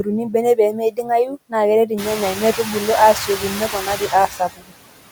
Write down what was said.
mbenek pee meiding'ayu, naa keret irnyanya metubulu aasiyioki neponari aasapuku.